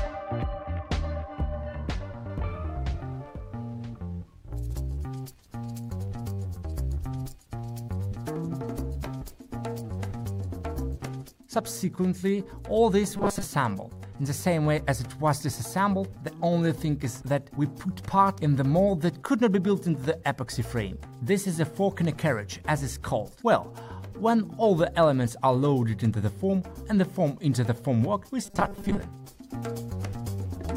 Subsequently, all this was assembled. In the same way as it was disassembled, the only thing is that we put part in the mold that could not be built into the epoxy frame. This is a fork in a carriage, as it's called. Well, when all the elements are loaded into the form and the form into the formwork, we start filling.